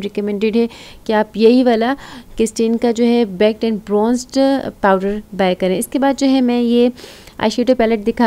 recommended है कि आप यही वाला किस्टिन का जो है baked and bronzed powder buy करें इसके बाद जो है मैं ये आई पैलेट दिखा